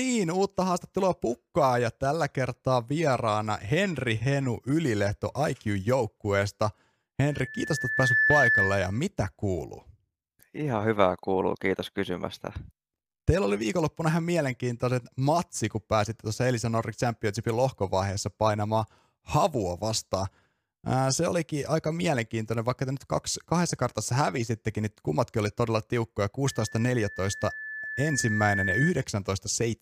niin, uutta haastattelua pukkaa ja tällä kertaa vieraana Henri Henu Ylilehto IQ-joukkueesta. Henri, kiitos, että olet päässyt paikalle ja mitä kuuluu? Ihan hyvää kuuluu, kiitos kysymästä. Teillä oli viikonloppuna ihan mielenkiintoiset matsi, kun pääsitte tuossa Elisa Nordic Championshipin lohkovaiheessa painamaan havua vastaan. se olikin aika mielenkiintoinen, vaikka te nyt kaksi, kahdessa kartassa hävisittekin, niin kummatkin oli todella tiukkoja, 16-14 ensimmäinen ja 1917